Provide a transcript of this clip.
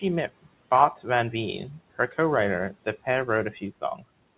met Bart van Veen, her co-writer, the pair wrote a few songs.